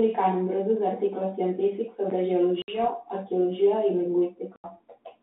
publicar nombrosos articles científics sobre geologia, arqueologia i lingüística.